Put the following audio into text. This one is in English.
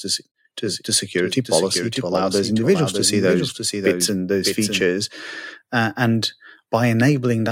to, to to security policy to allow those individuals to see those bits and those features, uh, and by enabling